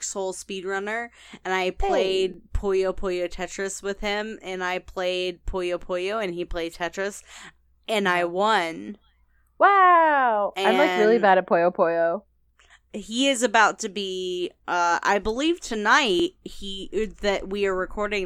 Soul speedrunner, and I played hey. Puyo Puyo Tetris with him, and I played Puyo Puyo, and he played Tetris, and I won. Wow! And I'm like really bad at Puyo Puyo. He is about to be, uh, I believe tonight he that we are recording